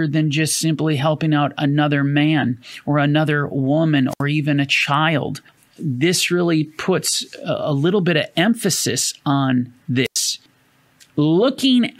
than just simply helping out another man or another woman or even a child this really puts a little bit of emphasis on this. Looking